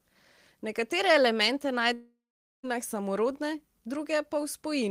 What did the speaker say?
Nekatere elemente najdemo kamninah samorodne, druge pa v spojinah.